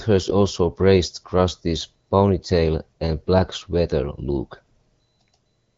authors also praised Krusty's "ponytail and black sweater" look.